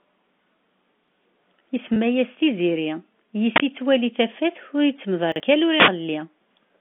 Isemma-yas Tiziri, yiss ittwali tafat. Ur ittemderkal ur iɣelli.